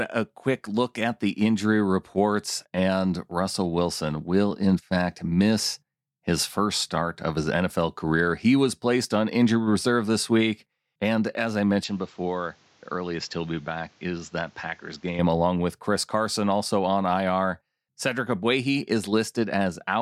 a quick look at the injury reports, and Russell Wilson will, in fact, miss his first start of his NFL career. He was placed on injury reserve this week. And as I mentioned before, earliest he'll be back is that Packers game, along with Chris Carson, also on IR. Cedric Ogbuehi is listed as